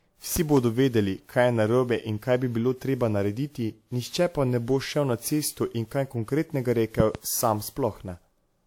Vsi bodo vedeli, kaj je narobe in kaj bi bilo treba narediti, nihče pa ne bo šel na cesto in kaj konkretnega rekel, sam sploh ne.